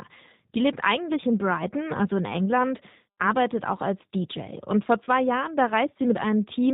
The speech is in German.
Die lebt eigentlich in Brighton, also in England, arbeitet auch als DJ. Und vor zwei Jahren, da reist sie mit einem Team